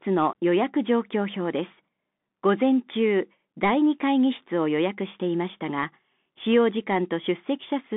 の予約状況表です。午前中、第2会議室を予約していましたが、使用時間と出席者数